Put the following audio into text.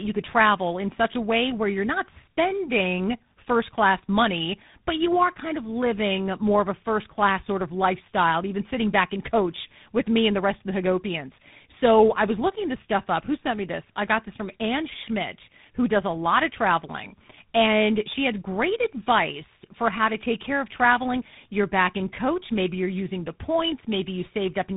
you could travel in such a way where you're not spending first class money, but you are kind of living more of a first class sort of lifestyle, even sitting back in coach with me and the rest of the Hagopians. So I was looking this stuff up. Who sent me this? I got this from Ann Schmidt, who does a lot of traveling. And she had great advice for how to take care of traveling. You're back in coach, maybe you're using the points, maybe you saved up and